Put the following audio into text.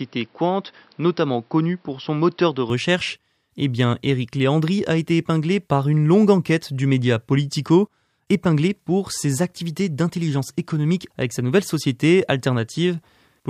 Quant, notamment connu pour son moteur de recherche. Eh bien, Éric Léandri a été épinglé par une longue enquête du média Politico, épinglé pour ses activités d'intelligence économique avec sa nouvelle société alternative.